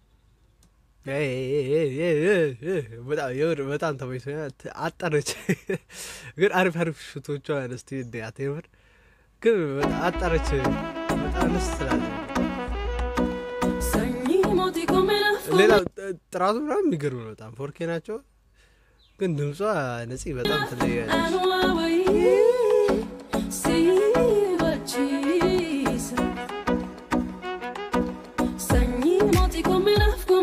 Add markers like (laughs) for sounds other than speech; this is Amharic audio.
በጣም ተመች አጠረች። (laughs) ግን አሪፍ አሪፍ ሽቶቿ እስቲ እንያት። የምር ግን አጠረች በጣም ደስ ስላለ ሌላ ጥራቱ ምናምን የሚገርም ነው። በጣም ፎርኬ ናቸው። ግን ድምጿ ነጽ በጣም ትለያለች።